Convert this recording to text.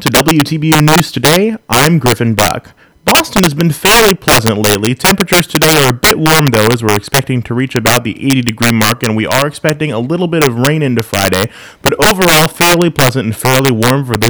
to WTBU News Today. I'm Griffin Buck. Boston has been fairly pleasant lately. Temperatures today are a bit warm, though, as we're expecting to reach about the 80 degree mark, and we are expecting a little bit of rain into Friday, but overall, fairly pleasant and fairly warm for this